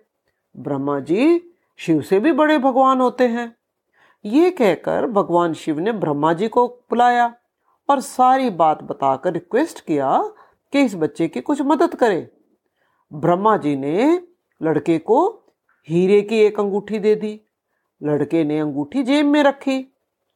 ब्रह्मा जी शिव से भी बड़े भगवान होते हैं ये कहकर भगवान शिव ने ब्रह्मा जी को बुलाया और सारी बात बताकर रिक्वेस्ट किया कि इस बच्चे की कुछ मदद करें ब्रह्मा जी ने लड़के को हीरे की एक अंगूठी दे दी लड़के ने अंगूठी जेब में रखी